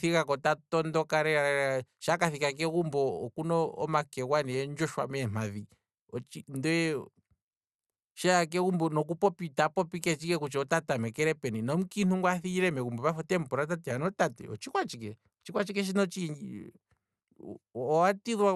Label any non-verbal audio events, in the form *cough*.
thigako ta tondoka lela lela, shaa kathika kegumbo okuna omakegwa neendjoshwa meempadhi, ndee sho aha kegumbo ketshi ike kutya ota tamekele peni, nomukiintu ngwaa thigile megumbo otemu pula kutya otshikwa tshike ano tate, otshikwa tshike, *hesitation* owa